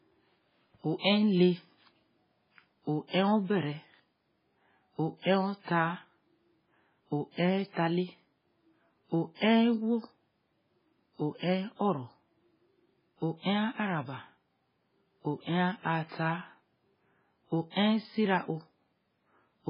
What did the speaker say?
O'ɛ ele, O'ɛ Obere, O'ɛ otaa, O'ɛ etaale O'ɛ ewo, O'ɛ ɔrɔ, O'ɛ araba, O'ɛ aataa, O'ɛ sira'o